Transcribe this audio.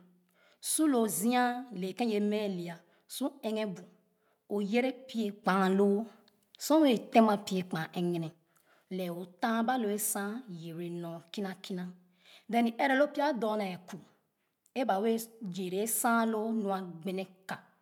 su lo zia le ke'n ye mɛɛ le'a su ɛghɛ bu oyere pie kpa loo sor wɛɛ tena pie kpa ɛgɛnɛ lɛ o tanba lo asaan yere nyo kina kina then i ɛrɛ loo pya dorna aku e'ba wɛɛ yere asaan nua gbeneka